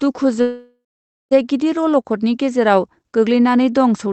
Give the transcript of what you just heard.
दुखुजों गिदिर अलखदनि गेजेराव गोग्लैनानैदं